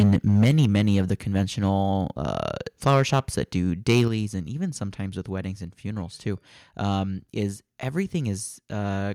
in many, many of the conventional uh, flower shops that do dailies and even sometimes with weddings and funerals too, um, is everything is uh,